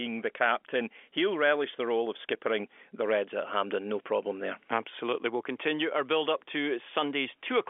the captain. He'll relish the role of skippering the Reds at Hampden, no problem there. Absolutely. We'll continue our build up to Sunday's 2